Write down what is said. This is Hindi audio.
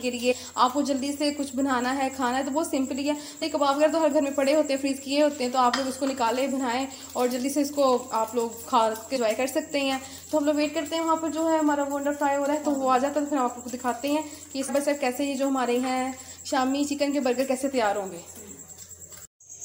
के लिए आपको जल्दी से कुछ बनाना है खाना है तो बहुत सिंपली है मतलब कबाब वगैरह तो हर घर में पड़े होते हैं फ्रीज़ किए होते हैं तो आप लोग इसको निकालें बनाएं और जल्दी से इसको आप लोग खा कर इन्जॉय कर सकते हैं तो हम लोग वेट करते हैं वहाँ पर जो है हमारा वंडर फ्राई हो रहा है तो वो आ जाता है तो फिर हम आपको दिखाते हैं कि स्टेप बाई स्टेप कैसे ये जो हमारे हैं शामी चिकन के बर्गर कैसे तैयार होंगे